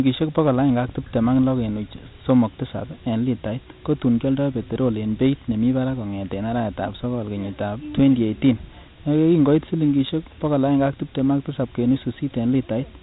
silingisiek 126.37 en litait, kotun kioldo peterol en beit nemi barak kongeten arawetab sogol kenyitab 2018 ak yekin koit silingisiek 127.8 en litait,